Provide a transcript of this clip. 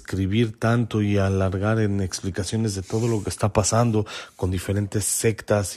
describir tanto y alargar en explicaciones de todo lo que está pasando con diferentes sectas